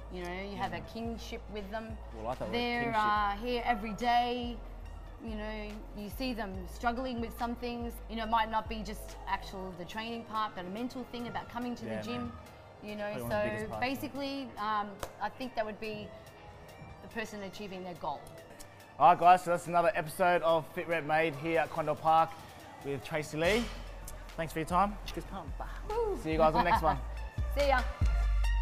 You know, you have a mm. kingship with them. Well, I thought they're we uh, here every day. You know, you see them struggling with some things. You know, it might not be just actual the training part, but a mental thing about coming to yeah, the gym. Man. You know, Probably so basically, um, I think that would be the person achieving their goal. All right, guys, so that's another episode of Fit Rep Made here at Condell Park with Tracey Lee. Thanks for your time. See you guys on the next one. 这样